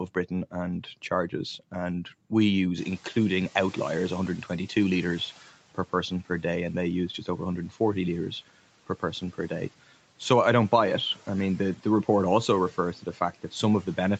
of Britain and charges. And we use, including outliers, 122 litres per person per day, and they use just over 140 litres per person per day. So I don't buy it. I mean, the, the report also refers to the fact that some of the benefits